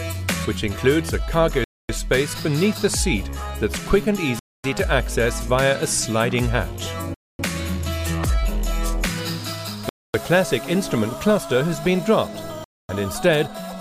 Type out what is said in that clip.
which includes a cargo space beneath the seat that's quick and easy to access via a sliding hatch. The classic instrument cluster has been dropped and instead